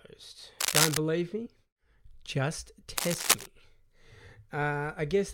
closed. Don't believe me? Just test me. Uh, I guess